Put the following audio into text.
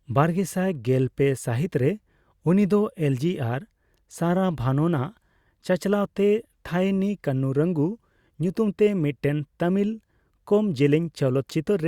ᱵᱟᱨᱜᱮᱥᱟᱭ ᱜᱮᱞᱯᱮ ᱥᱟᱹᱦᱤᱛ ᱨᱮ, ᱩᱱᱤ ᱫᱚ ᱮᱞᱡᱤᱟᱨ ᱥᱟᱨᱟᱵᱷᱟᱱᱚᱱ ᱟᱜ ᱪᱟᱪᱟᱞᱟᱣ ᱛᱮ ᱛᱷᱟᱭᱮ ᱱᱤ ᱠᱟᱱᱱᱩᱨᱟᱝᱜᱩ ᱧᱩᱛᱩᱢ ᱛᱮ ᱢᱤᱫᱴᱮᱱ ᱛᱟᱢᱤᱞ ᱠᱚᱢᱡᱮᱞᱮᱧ ᱪᱚᱞᱚᱛᱪᱤᱛᱟᱹᱨ